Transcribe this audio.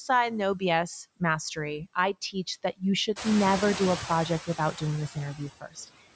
Inside No BS Mastery, I teach that you should never do a project without doing this interview first,